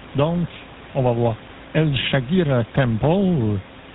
Donc, on va voir El Shagira Temple.